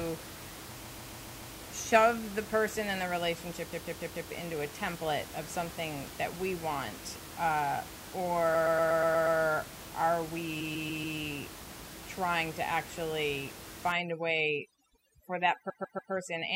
shove the person and the relationship into a template of something that we want uh, or are we trying to actually find a way for that person